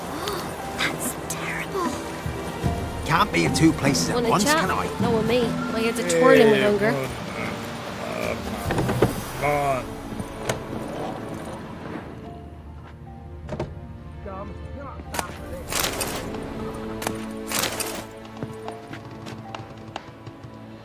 That's terrible. Can't be in two places at once, can I? No, with me. you get to twirling with hunger.